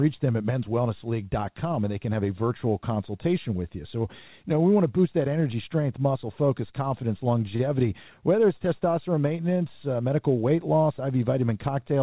reach them at menswellnessleague.com and they can have a virtual consultation with you. So, you know, we want to boost that energy, strength, muscle, focus, confidence, longevity, whether it's testosterone maintenance, uh, medical weight loss, IV vitamin cocktails,